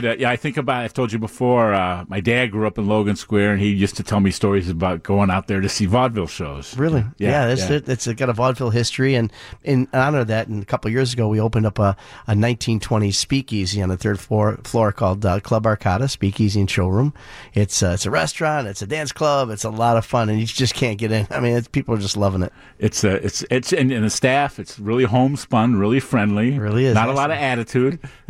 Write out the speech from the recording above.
it. Yeah, I think about. It. I've told you before. Uh, my dad grew up in Logan Square, and he used to tell me stories about going out there to see vaudeville shows. Really? Yeah. Yeah. yeah. It's, got a vaudeville history, and in honor of that, and a couple years ago, we opened up a, a 1920s speakeasy on the third floor, floor called uh, Club Arcada Speakeasy and Showroom. It's uh, it's a restaurant. It's a dance club. It's a lot of fun, and you just can't get in. I mean, people are just loving it. It's a uh, it's it's and, and the staff. It's really homespun, really friendly. It really is. Not nice a lot of attitude.